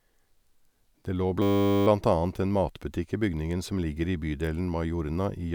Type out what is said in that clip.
Det lå blant annet en matbutikk i bygningen, som ligger i bydelen Majorna i